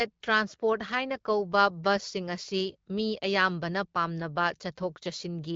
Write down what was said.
transport ꯍꯥꯏꯅ ꯀꯧꯕ ꯕꯁꯁꯤꯡ ꯑꯁꯤ ꯃꯤ ꯑꯌꯥꯝꯕꯅ ꯄꯥꯝꯅꯕ ꯆꯠꯊꯣꯛ ꯆꯠꯁꯤꯟꯒꯤ